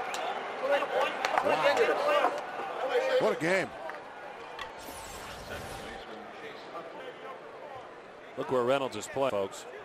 Wow. What a game. Look where Reynolds is playing, folks.